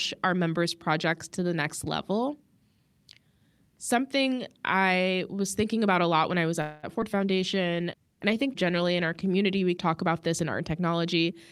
our members' projects to the next level. Something I was thinking about a lot when I was at Ford Foundation, and I think generally in our community, we talk about this in art and technology